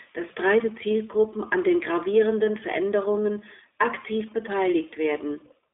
dass breite Zielgruppen an den gravierenden Veränderungen aktiv beteiligt werden.